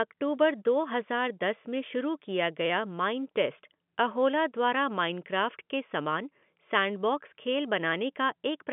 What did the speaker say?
अक्टूबर दो हज़ार दस में शुरू किया गया माइनटेस्ट, अहोला द्वारा माइनक्राफ़्ट के समान सैंडबॉक्स खेल बनाने का एक